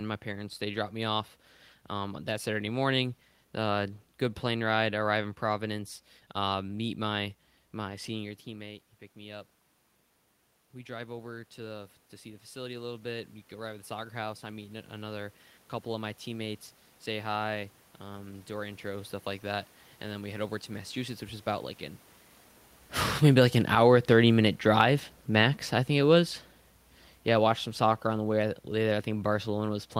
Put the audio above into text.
my parents they dropped me off um, that Saturday morning. Uh, good plane ride, arrive in Providence, uh, meet my my senior teammate. He picked me up. We drive over to to see the facility a little bit. We go right to the soccer house. I meet another couple of my teammates, say hi, um, do our intro, stuff like that, and then we head over to Massachusetts, which is about like an maybe like an hour, thirty minute drive max. I think it was. Yeah, I watched some soccer on the way there. I think Barcelona was